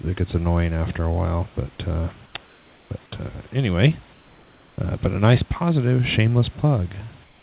it gets annoying after a while, but uh, but uh, anyway, uh, but a nice positive shameless plug.